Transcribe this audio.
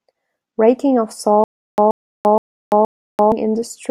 Raking of salt, industry,